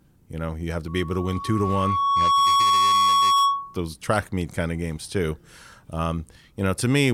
You know you have to be able to win two to one. You have to be able to win those those track meet kind of games too. Um, you know, to me,